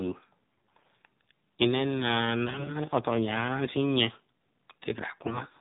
oouyo. Nne na nari otor yaransinyen ta kra kunma